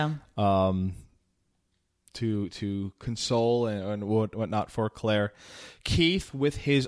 Um, to to console and, and whatnot for Claire. Keith, with his